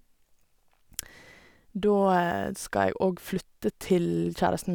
Da skal jeg òg flytte til kjæresten